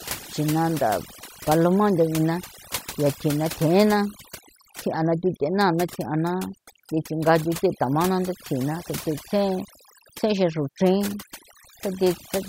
xina ntha paloma ndegui'ina ya tjina tje'e na tji'a na thi thena'a na tje'a na ge tsinga nthu theta ma'a na ntha tjsina tsethe tse sexexru chre ja thi sathi